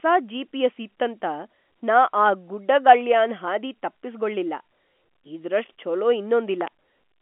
GPS. ಇತ್ತಂತ ನಾ ಆ ಗುಡ್ಡಾಗಳ್ಯಾನ್‌ ಹಾದಿ ತಪ್ಪಸ್ಗೊಳ್ಳಿಲ್ಲಾ, ಇದರಷ್ಟ್ ಛೊಲೋ ಇನ್ನೊಂದಿಲ್ಲಾ.